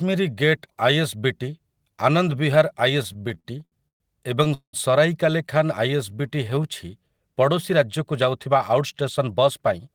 Kashmiri Gate ISBT, Anand Vihar ISBT, ଏବଂ Sarai Kale Khan ISBT ହେଉଛି ପଡ଼ୋଶୀ ରାଜ୍ୟକୁ ଯାଉଥିବା ଆଉଟଷ୍ଟେସନ୍‌ ବସ୍ ପାଇଁ